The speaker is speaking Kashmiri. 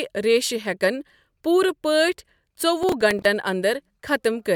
ریشہٕ ہیكن پوٗرٕ پٲٹھۍ ژووُہ گھنٹَن انٛدَر ختٕم